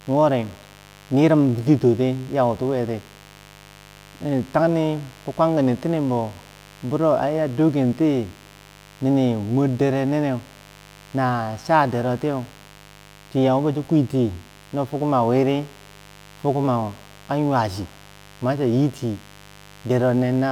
mun yoten nirim. Chutitoti yauti loh di tah mun twam dud tinimbo wo yila a dokenti nur deroneneu na a cha dero tiyeu chiyah bochi fuktiyeh no fukma wirifukmau an ywar chi machi yi ti. Deronen